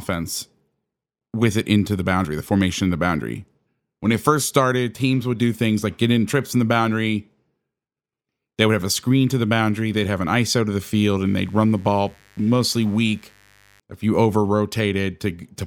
offense with it into the boundary, the formation of the boundary. When it first started, teams would do things like get in trips in the boundary. They would have a screen to the boundary. They'd have an ISO to the field, and they'd run the ball mostly weak if you over rotated to to